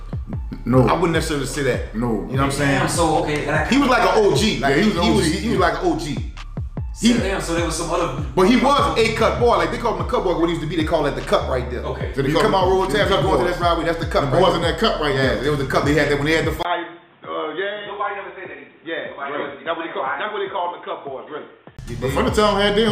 No. I wouldn't necessarily say that. No. You know what I'm saying? Damn, so okay. I, he was like an OG. Like yeah, he, was he, was, he was like an OG. He, damn, so there was some other. But he was a cut boy. Like they called him a cut boy. What he used to be, they call it the cup right there. Okay. So they you come out roll tabs, I'm going to that driveway. That's the cup. Right wasn't that cup right yeah, there? It was the cup. They had that when they had the fire. Uh, yeah. Nobody ever said that. Either. Yeah. That's what they call. That's what they called the Cutt Boyz, really. But Frontown had their